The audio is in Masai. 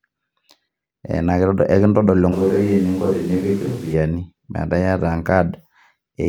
naake kekintodol enkoitoi eninko tenipik iropiani metaa iyata enkad e